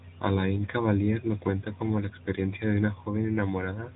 Alain Cavalier lo cuenta como la experiencia de una joven enamorada